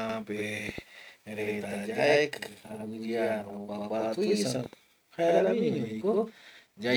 reta yaeki aguiyeara okuakua tuisa jaeramiñoviko